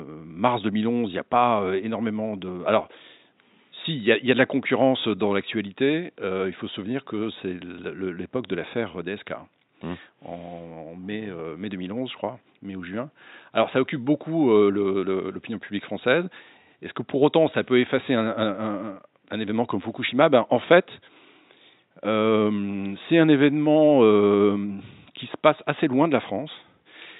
2011, il n'y a pas énormément de. Alors, si, il y, a de la concurrence dans l'actualité. Euh, il faut se souvenir que c'est l'époque de l'affaire DSK. Hein. Hum. en, mai, 2011, euh, je crois, mai ou juin. Alors ça occupe beaucoup euh, l'opinion publique française. Est-ce que pour autant ça peut effacer un, événement comme Fukushima ben, En fait, c'est un événement qui se passe assez loin de la France.